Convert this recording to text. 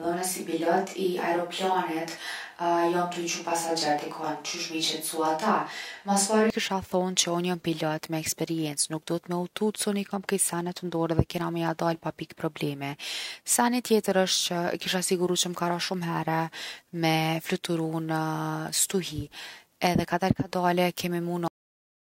unë si pilot i ajroplanit jom tu i qu pasagjert dikun, qysh me i qetsu ata? Mas pari i kisha thon’ që unë jom pilot me eksperienc’, nuk duhet me u tut se unë i kom krejt senet n’dorë edhe kena me ja dal pa pik’ problemi. Seni tjetër osht që i kisha siguru që m’ka ra shumë here me fluturu në stuhi edhe kadal kadale kemi mu